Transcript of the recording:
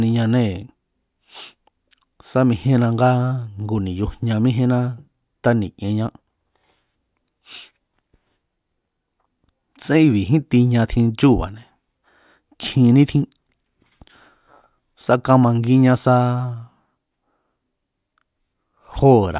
kúejñaniñanee̱ sa mijíenna ngá ngu ni̱yu jña míjíenná táni̱k'ieán tsén i̱bi̱jín tiña tjin chúu̱ba̱ne̱ kjinní tjín sá kámangíñá sá jó ora̱